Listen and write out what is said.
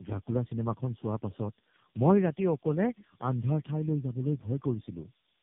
Dracula চিনেমাখন চোৱাৰ পাছত মই ৰাতি অকলে আন্ধাৰ ঠাইলৈ যাবলৈ ভয় কৰিছিলোঁ